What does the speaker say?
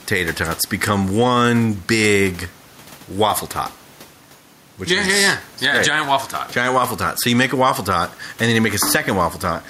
tater tots become one big waffle tot. Which yeah, is, yeah, yeah, yeah, Giant waffle tot. Giant waffle tot. So you make a waffle tot, and then you make a second waffle tot,